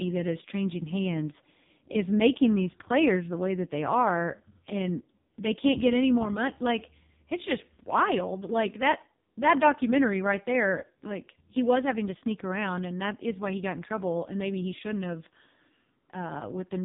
that is changing hands is making these players the way that they are and they can't get any more money. Like it's just wild. Like that that documentary right there, like he was having to sneak around and that is why he got in trouble and maybe he shouldn't have uh, with the